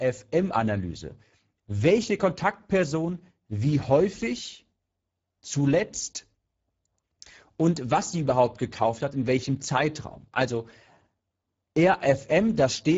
RFM-Analyse welche Kontaktperson wie häufig, zuletzt und was sie überhaupt gekauft hat, in welchem Zeitraum. Also RFM, das steht